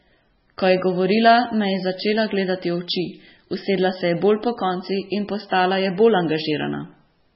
Ko je govorila, me je začela gledati v oči, usedla se je bolj pokonci in postala je bolj angažirana.